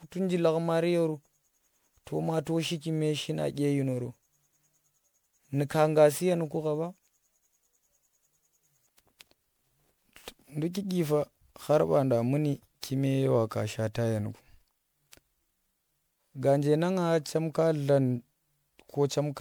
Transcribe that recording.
to nji lakh maari yoroto ma to shi kume shina dye dyinoo nuka ngga suyen ku kha ba nduki dyipa khar banda muni kume ganje na nga ko chem